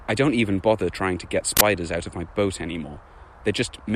I don't even bother trying to get spiders out of my boat anymore, they're just